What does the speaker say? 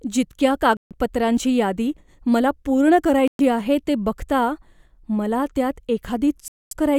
जितक्या कागदपत्रांची यादी मला पूर्ण करायची आहे ते बघता, मला त्यात एखादी करायची